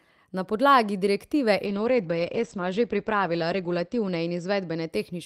Na podlagi direktive in uredbe je Esma že pripravila regulativne in izvedbene tehnične